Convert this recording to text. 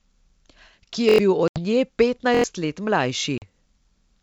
Ki je bil nje petnajst let mlajši.